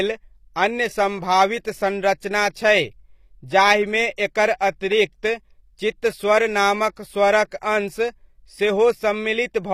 अन्य सम्भावित संरचना छै, जाहिमे एकर अतिरिक्त चित्तस्वर नामक स्वरक अंश सेहो सम्मिलित